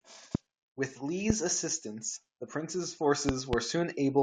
With Li's assistance the Prince's forces were soon able